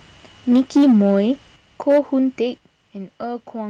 Nicky Moey Koh Hoon Teck and Er Kwong